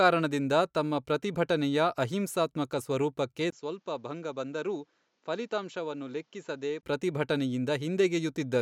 ಕಾರಣದಿಂದ ತಮ್ಮ ಪ್ರತಿಭಟನೆಯ ಅಹಿಂಸಾತ್ಮಕ ಸ್ವರೂಪಕ್ಕೆ ಸ್ವಲ್ಪ ಭಂಗ ಬಂದರೂ ಫಲಿತಾಂಶವನ್ನು ಲೆಕ್ಕಿಸದೆ ಪ್ರತಿಭಟನೆಯಿಂದ ಹಿಂದೆಗೆಯುತ್ತಿದ್ದರು.